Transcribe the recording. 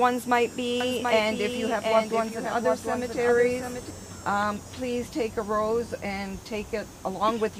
ones might be, and if you have loved ones in other cemeteries, um, please take a rose and take it along with